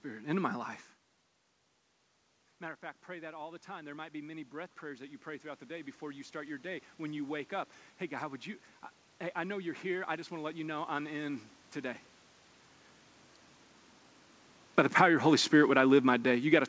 Spirit, into my life. Matter of fact, pray that all the time. There might be many breath prayers that you pray throughout the day before you start your day when you wake up. Hey, God, would you? I, hey, I know you're here. I just want to let you know I'm in today. By the power of your Holy Spirit, would I live my day? You got a